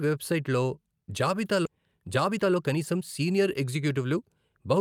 వెబ్సైట్లో జాబితాలో జాబితాలో కనీసం సీనియర్ ఎగ్జిక్యూటివ్లు,